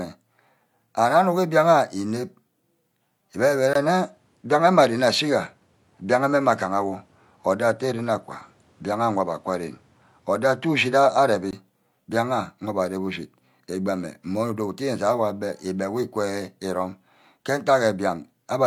are-anuck mbiaha mme aga awor odo-atte ren aqiuar mbiah ngwa abbe aqwar ren. odor atte ushiga arebi, mbiah nga arep ushi egbiˈamme mme abe dowor atte jaˈawor agbe. ígbe wor wor íkí rome ke ntagha mbiah abe